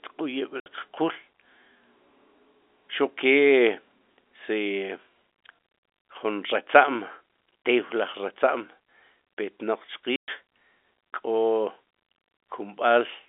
xq'uyib'riq quul xuq kee si jun retza'm tew laj rectzam, petnaq chqiij, k'o kumb'al